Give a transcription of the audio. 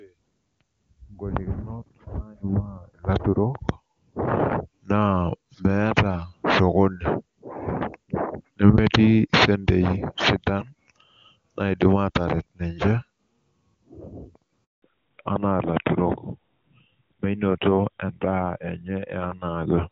nkoitoi naoriwaa ilaturol, naa meeta sokoni. nemetii isentiik sidan, naidim aataret ninche anaa ilaturol, menot edaa enye anaake.